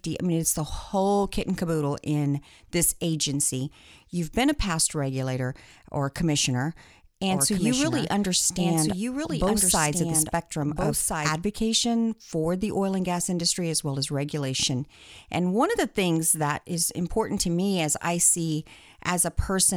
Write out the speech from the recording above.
I mean, it's the whole kit and caboodle in this agency. You've been a past regulator or commissioner, and so you really understand both sides of the spectrum of advocacy for the oil and gas industry as well as regulation. And one of the things that is important to me as I see as a person